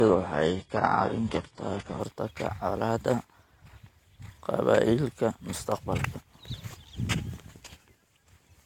waxay kaa caawin kartaa ka hortagga colaadaha qabaa'ilka mustaqbalka .